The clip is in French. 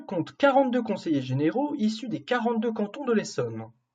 compte quarante-deux conseillers généraux issus des quarante-deux cantons de l’Essonne.